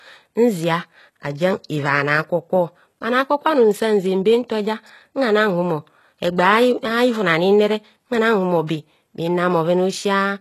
Nzia ava bhanai a’kwo bhanai akwo anum san zen be ntoja nhana nhumo be nron bhoven a’osi